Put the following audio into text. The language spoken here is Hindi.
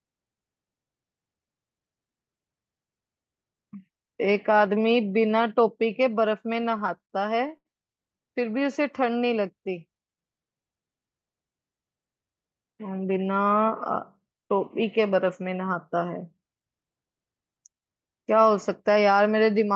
एक आदमी बिना टोपी के बर्फ में नहाता है फिर भी उसे ठंड नहीं लगती हम बिना अ, टोपी के बर्फ में नहाता है क्या हो सकता है यार मेरे दिमाग